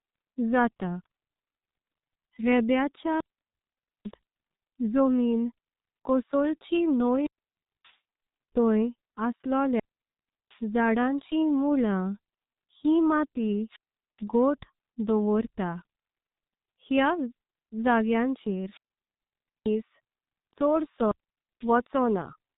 जातात रेब्याच्या जमीनीं कशेळचि न्हयी टोय् असलेलया। झाडां ची मुलां ही माटी घोट दोवर्ता हेया। जागेह्चर चोडसो वोचोना।